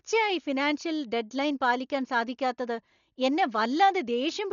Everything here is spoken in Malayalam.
തുടർച്ചയായി ഫിനാൻഷ്യൽ ഡെഡ് ലൈൻ പാലിക്കാൻ സാധിക്കാത്തത് എന്നെ വല്ലാതെ ദേഷ്യം